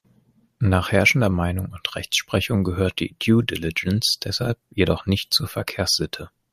Nach herrschender Meinung und Rechtsprechung gehört die "Due Diligence" deshalb jedoch nicht zur Verkehrssitte.